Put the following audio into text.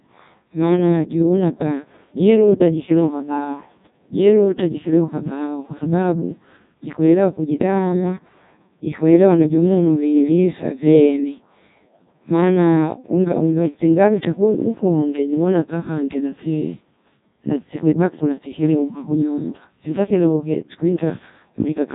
maana juwona aka- jiluta jikiruka baho jiruta jikiriuka baho kwasababu, jikwilewa pujitama, jikwerewa najumunu vilisa vene. Maana unga- ungatsingalute ku- ukunge juvona akahange nasyee, nasikwibakura sikiliuka kunyumba, tsingakiukie tsikwingira, mulikakala